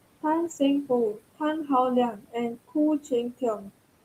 Tan Seng Poh Tan Howe Liang and Khoo Cheng Tiong